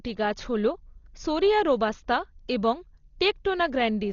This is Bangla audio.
দুটি গাছ হল শোরিয়া রোবাস্তা এবং টেকটোনা গ্র্যান্ডিস।